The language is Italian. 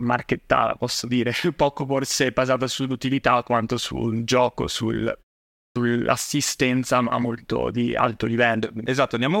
marchettata, posso dire, poco forse basata sull'utilità quanto sul gioco, sul, sull'assistenza ma molto di alto livello. Esatto, andiamo